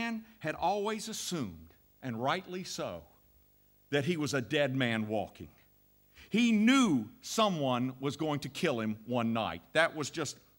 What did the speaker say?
man had always assumed, and rightly so, that he was a dead man walking. He knew someone was going to kill him one night. That was just